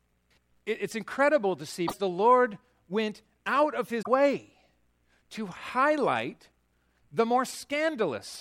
it's incredible to see the Lord went out of his way to highlight the more scandalous